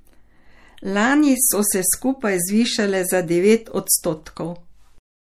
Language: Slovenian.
Lani so se skupaj zvišale za devet odstotkov.